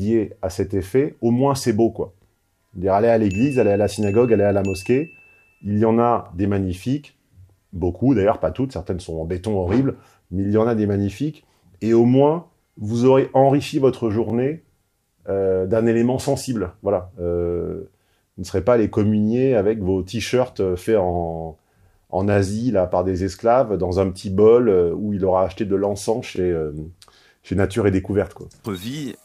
dédiés à cet effet, au moins c'est beau quoi. Aller à l'église, aller à la synagogue, aller à la mosquée, il y en a des magnifiques, beaucoup d'ailleurs, pas toutes, certaines sont en béton horrible, mais il y en a des magnifiques, et au moins, vous aurez enrichi votre journée euh, d'un élément sensible, voilà. vous euh, ne serez pas les communier avec vos t-shirts euh, faits en, en Asie, là, par des esclaves, dans un petit bol où il aura acheté de l'encens chez, chez Nature et Découverte, quoi. Vie,